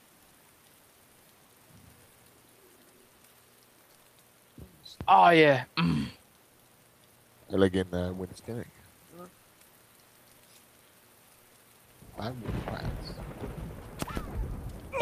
Ah, yeah. Mm. Jeg legger inn uh, eh, windscan, jeg. I'm fast.